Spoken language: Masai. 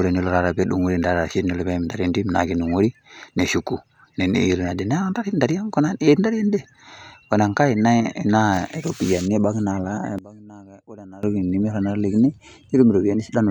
enelo taata pee edung'ori ntare arashe enlo neim intare entim naake ening'ori neshuku nelimu ajo nena ntare ntariang' eti ntare ende. Ore enkae naa iropiani ebaki nala ebaki naake ore enatoki enimir tenakata ele kine nitum iropiani sidan